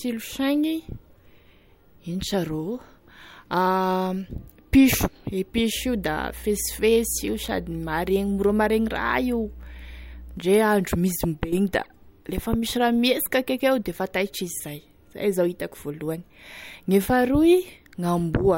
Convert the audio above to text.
saigny, ino sa ro, piso, e piso io da fesifesy io sady maregny mora maregny raha io ndre andro mizigny bé igny da rehefa misy raha mihesiky akaiky eo defa taitry izy zay, zay zao e hitako voalohany, gne faharoy, gn'amboa